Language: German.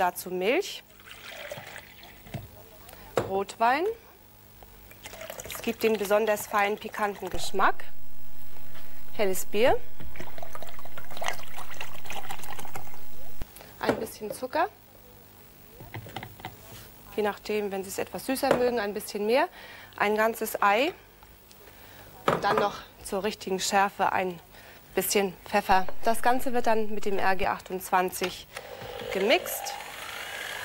dazu Milch, Rotwein. Es gibt den besonders feinen, pikanten Geschmack. Helles Bier. Ein bisschen Zucker. Je nachdem, wenn Sie es etwas süßer mögen, ein bisschen mehr. Ein ganzes Ei dann noch zur richtigen Schärfe ein bisschen Pfeffer. Das Ganze wird dann mit dem RG28 gemixt.